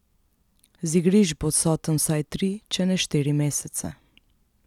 Z igrišč bo odsoten vsaj tri, če ne štiri mesece.